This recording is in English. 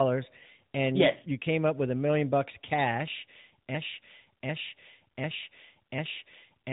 dollars and yes. you, you came up with a million bucks cash and